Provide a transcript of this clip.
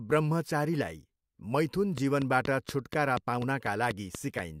ब्रम्हचारीलाई मैथुन जीवनबाट छुटकारा पाउनाका लागि सिकाइन्छ।